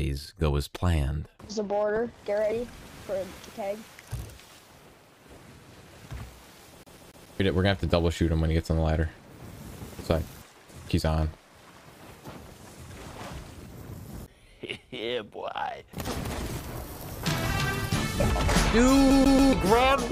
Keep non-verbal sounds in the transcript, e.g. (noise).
go as planned. There's a boarder. Get ready for the keg. Great, we're gonna have to double shoot him when he gets on the ladder. It's like he's on. (laughs) yeah, boy. Dude, grabbed